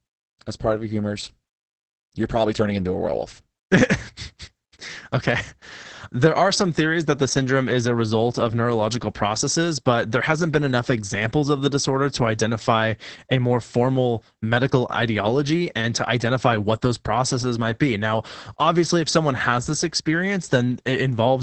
as part of your humors, you're probably turning into a werewolf. okay. There are some theories that the syndrome is a result of neurological processes, but there hasn't been enough examples of the disorder to identify a more formal medical etiology and to identify what those processes might be. Now, obviously, if someone has this experience, then it involves